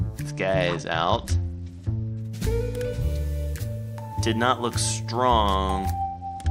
This guy is out. Did not look strong.